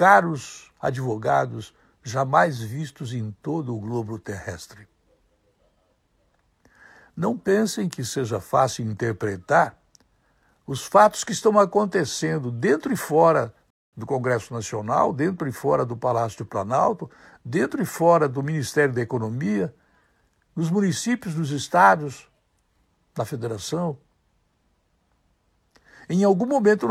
caros advogados jamais vistos em todo o globo terrestre. Não pensem que seja fácil interpretar os fatos que estão acontecendo dentro e fora do Congresso Nacional, dentro e fora do Palácio do Planalto, dentro e fora do Ministério da Economia, nos municípios, nos estados, na federação. Em algum momento